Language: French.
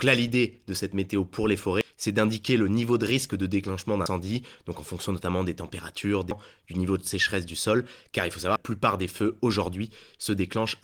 là, l'idée de cette météo pour les forêts, c'est d'indiquer le niveau de risque de déclenchement d'un incendie, donc en fonction notamment des températures, des du niveau de sécheresse du sol, car il faut savoir plupart des feux aujourd'hui se déclenchent